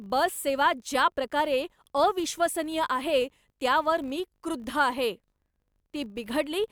बस सेवा ज्या प्रकारे अविश्वसनीय आहे त्यावर मी क्रुद्ध आहे. ती बिघडली,